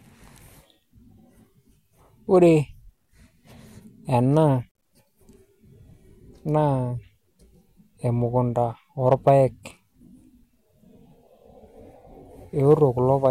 Ore ena naa elmukonda o elmpaek. Keotoo kuloo